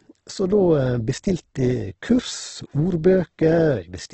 Så da bestilte jeg kurs, ordbøker, jeg